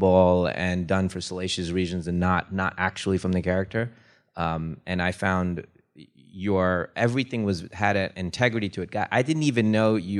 and done for salacious reasons and not not actually from the character. Um, and I found your everything was had an integrity to it. I didn't even know you.